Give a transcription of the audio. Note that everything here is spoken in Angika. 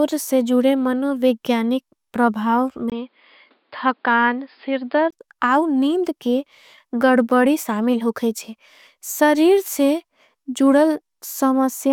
से जुड़े मनोविज्ञानिक प्रभाव में थखान। सिरदर्ध आउ नींद के गडबड़ी सामिल होकेचे सरीर। से जुड़ल समस्या